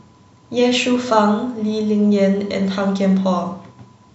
Ye Shufang Lee Ling Yen and Tan Kian Por